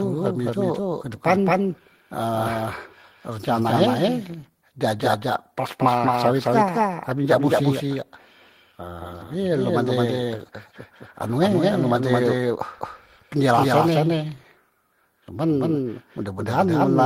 tu kami tu kedepan rencana e di ajak plasma ke sawet kak kami jak musi kak ha kami lom ade anu e lom ade penjelasan e, cuman mudah- mudahan men